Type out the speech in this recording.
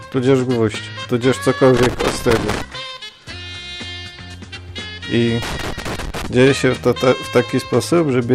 Tudzież gwóźdź, tudzież cokolwiek ostrego. I dzieje się to ta w taki sposób, że